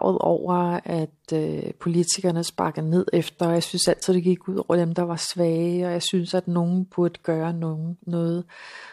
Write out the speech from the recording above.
over, at øh, politikerne sparker ned efter, og jeg synes altid, det gik ud over dem, der var svage, og jeg synes, at nogen burde gøre nogen, noget.